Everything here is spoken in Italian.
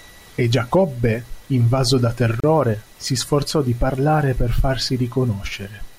E Giacobbe invaso da terrore si sforzò di parlare per farsi riconoscere.